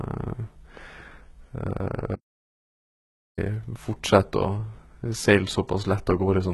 fortsetter å seile såpass lett avgårde som